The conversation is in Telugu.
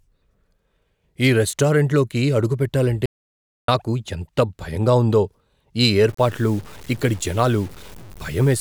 ఈ రెస్టారెంట్లోకి అడుగు పెట్టాలంటే నాకు ఎంత భయంగా ఉందో. ఈ ఏర్పాట్లు, ఇక్కడి జనాలు భయమేసేట్టు